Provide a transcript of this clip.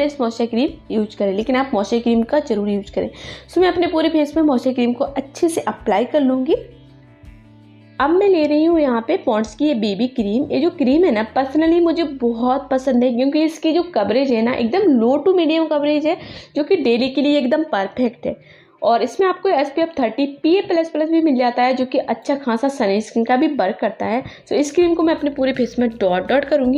based moisture cream use करें लेकिन आप मॉइस्चर क्रीम का जरूर यूज करें सो मैं अपने पूरे फेस में मॉइस्चर क्रीम को अच्छे से अप्लाई कर लूँगी अब मैं ले रही हूँ यहाँ पे पॉन्ड्स की ये बेबी क्रीम ये जो क्रीम है ना पर्सनली मुझे बहुत पसंद है क्योंकि इसकी जो कवरेज है ना एकदम लो टू मीडियम कवरेज है जो कि डेली के लिए एकदम परफेक्ट है और इसमें आपको S P F thirty P A plus plus भी मिल जाता है जो कि अच्छा खासा सन स्किन का भी वर्क करता है तो इस क्रीम को मैं अपने पूरे फेस में डॉट डॉट करूँगी